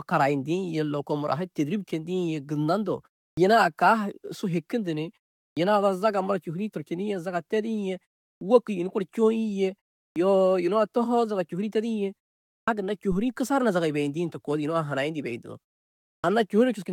karayindĩ yê lôko mura tîdirib čindĩ yê gunna ndo yina a kaa ha su hikundu ni yina ada zaga mura čôhuri-ĩ turčinĩ yê zaga tedĩ yê wôku yunu kor čô ie yê yoo yunu-ã tohoo zaga čôhuri-ĩ tedĩ yê a gunna čôhuri-ĩ kusar hunã zaga yibeyindĩ to koo di yunu-ã hanayundu yibeyundudo. Anna čôhure